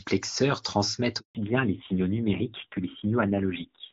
multiplexeurs transmettent aussi bien les signaux numériques que les signaux analogiques.